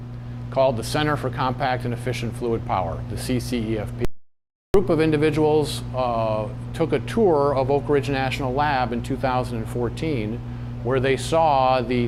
called the Center for Compact and Efficient Fluid Power, the CCEFP. group of individuals uh, took a tour of Oak Ridge National Lab in 2014 where they saw the